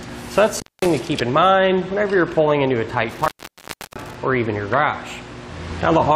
So that's to keep in mind whenever you're pulling into a tight or even your garage. Now the